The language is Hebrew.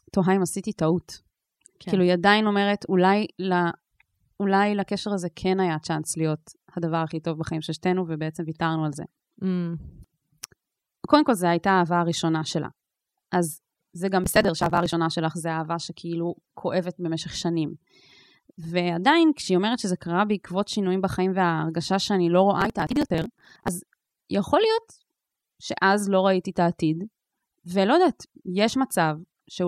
תוהה אמ, אם עשיתי טעות. כן. כאילו, היא עדיין אומרת, אולי, לא, אולי לקשר הזה כן היה צ'אנס להיות הדבר הכי טוב בחיים של שתינו, ובעצם ויתרנו על זה. Mm. קודם כל, זו הייתה האהבה הראשונה שלה. אז זה גם בסדר שהאהבה הראשונה שלך זה אהבה שכאילו כואבת במשך שנים. ועדיין, כשהיא אומרת שזה קרה בעקבות שינויים בחיים וההרגשה שאני לא רואה את העתיד יותר, אז יכול להיות שאז לא ראיתי את העתיד, ולא יודעת, יש מצב